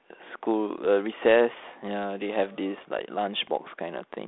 school uh recess ya they have this like lunchbox kind of thing